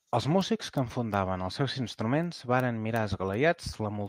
Els músics que enfundaven els seus instruments varen mirar esglaiats la